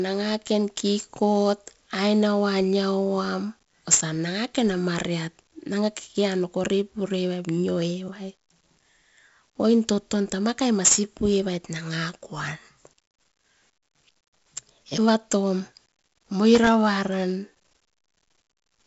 nangaken kikot ainauan niauam osan nangaken amariat nanga okori pure vaip nanga kekean nioe vait. Oin toton tama kai masi pu evait nanga koan evatom, moira varan